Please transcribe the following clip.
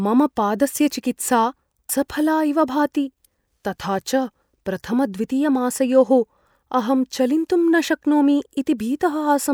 मम पादस्य चिकित्सा असफला इव भाति, तथा च प्रथमद्वितीयमासयोः अहं चलिन्तुं न शक्नोमि इति भीतः आसम्।